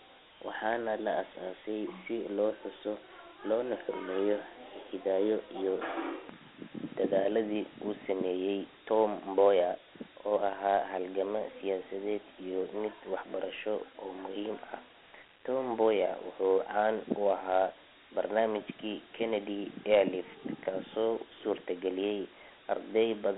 waxaana la aasaasay si loo xuso loona xurmeeyo hiddaha iyo dadaalladii uu sameeyay Tom Mboya, oo ahaa halgamaa siyaasadeed iyo mid waxbarasho oo muhiim ah. Tom Mboya wuxuu caan ku ahaa barnaamijkii Kennedy Airlift, kaasoo u suurtageliyay arday